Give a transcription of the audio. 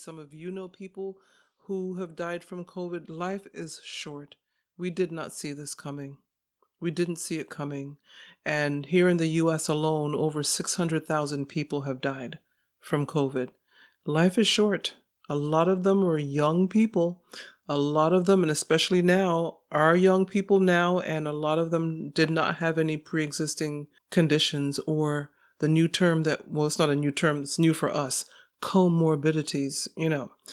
some of you know people who have died from COVID. Life is short. We did not see this coming. We didn't see it coming. And here in the US alone, over 600,000 people have died from COVID. Life is short. A lot of them were young people a lot of them, and especially now, are young people now, and a lot of them did not have any pre existing conditions or the new term that, well, it's not a new term, it's new for us comorbidities. You know,